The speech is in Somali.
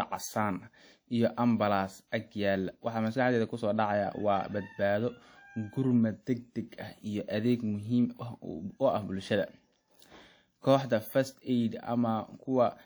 caasan ah ama ambalans ag yaala waxaa maskaxdeyda kusodhaca badbaado iyo gurmad degdeg ah iyo adeeg muhiim u ah bulshada, koxda ]first aid ama kuwa